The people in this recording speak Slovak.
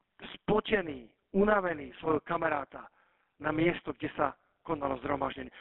spotený, unavený svojho kamaráta na miesto, kde sa konalo zhromaždenie.